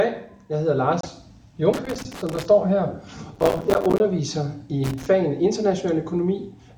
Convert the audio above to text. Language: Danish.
jeg hedder Lars Jonqvist, som der står her, og jeg underviser i fagene international økonomi,